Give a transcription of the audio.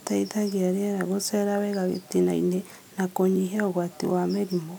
gũteithagia rĩera gũcera wega gĩtinainĩ na kũnyihia ũgwati wa mĩrimũ